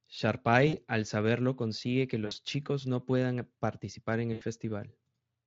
Sharpay al saberlo consigue que los chicos no puedan participar en el festival.